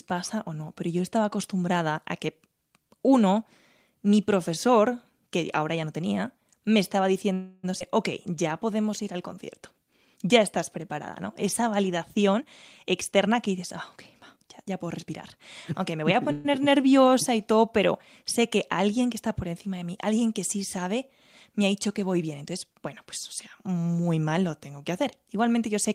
pasa o no, pero yo estaba acostumbrada a que, uno, mi profesor, que ahora ya no tenía, me estaba diciendo siempre, ok, ya podemos ir al concierto. Ya estás preparada, ¿no? Esa validación externa que dices, ah, ok, ya puedo respirar. Aunque me voy a poner nerviosa y todo, pero sé que alguien que está por encima de mí, alguien que sí sabe, me ha dicho que voy bien. Entonces, bueno, pues o sea, muy mal lo tengo que hacer. Igualmente yo sé